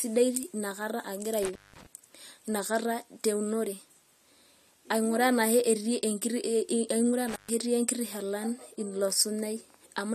inkata agira inkata te eunore aaing'uraa enaa ketii enkiti shalan ilo sunyai amu